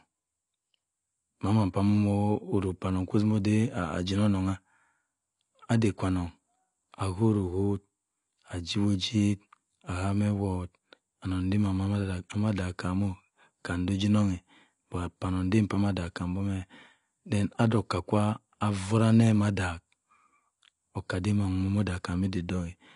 kam odiek. ade-kwa-on-ongh aku-oku ajip-ojip ahameh ewoph anongh de-mma-mwa adaagh kam. Kam nde ojeonongh pa-anong pu mma- daghe kam women ode okka kwa affura ne-ke adagh. ooka dema nwo odagh 'm iduk odick.